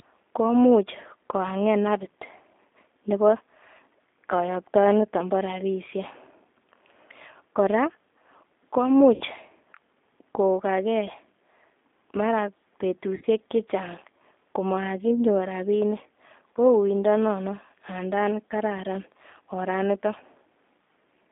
komuch kohang'en appit nebo koyoktie ab rabishek kora komuch kogakee mara betushek che chang komakinyor rabinik kouiyndo nono ngandan kararan oranito.